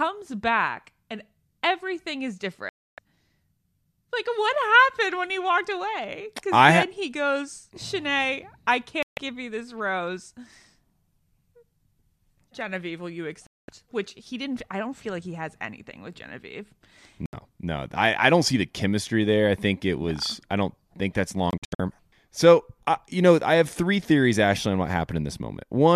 comes back, and everything is different. Like, what happened when he walked away? Because then ha- he goes, Shanae, I can't give you this rose. Genevieve will you accept? Which he didn't. I don't feel like he has anything with Genevieve. No, no, I, I don't see the chemistry there. I think it was. No. I don't think that's long term. So, uh, you know, I have three theories, Ashley, on what happened in this moment. One